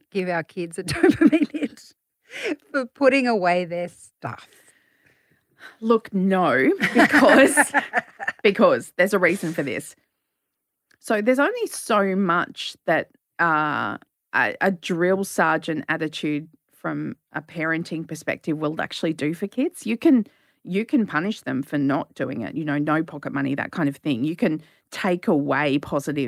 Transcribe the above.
give our kids a dopamine hit for putting away their stuff? Look, no, because because there's a reason for this. So there's only so much that uh, a, a drill sergeant attitude from a parenting perspective will actually do for kids. You can you can punish them for not doing it. You know, no pocket money, that kind of thing. You can take away positive